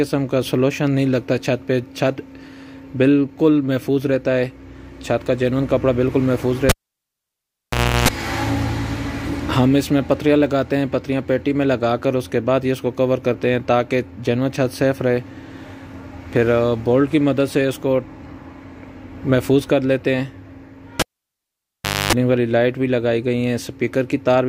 किस्म का सोलोशन नहीं लगता छत पे छत बिल्कुल महफूज रहता है छत का जेनवन कपड़ा बिल्कुल महफूज हम इसमें पतरियाँ लगाते हैं पतरियाँ पेटी में लगा कर उसके बाद ये इसको कवर करते हैं ताकि जेनवन छत सेफ रहे फिर बोल्ट की मदद से इसको महफूज कर लेते हैं सीलिंग वाली लाइट भी लगाई गई हैं स्पीकर की तार भी